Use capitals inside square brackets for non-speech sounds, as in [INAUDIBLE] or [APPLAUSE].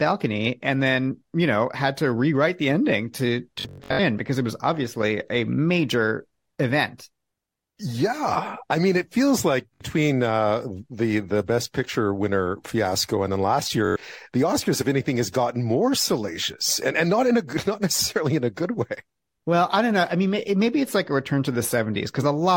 balcony and then you know had to rewrite the ending to to put that in because it was obviously a major event yeah, I mean, it feels like between uh, the the Best Picture winner fiasco and then last year, the Oscars, if anything, has gotten more salacious, and and not in a [LAUGHS] not necessarily in a good way. Well, I don't know. I mean, maybe it's like a return to the '70s because a lot